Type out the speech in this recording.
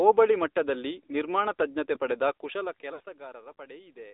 ಹೋಬಳಿ ಮಟ್ಟದಲ್ಲಿ ನಿರ್ಮಾಣ ತಜ್ಞತೆ ಪಡೆದ ಕುಶಲ ಕೆಲಸಗಾರರ ಪಡೆ ಇದೆ.